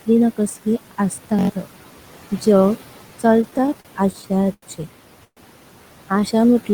हा कसली असतात जग चालतात। असा चेर आशा म्हंटला